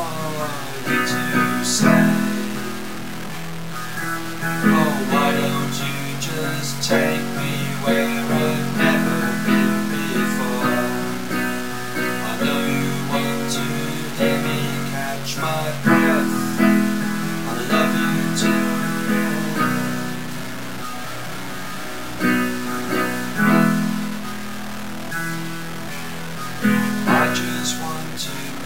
I just want to